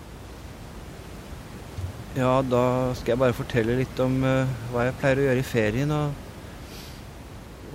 Ja, da skal jeg bare fortelle litt om hva jeg pleier å gjøre i ferien og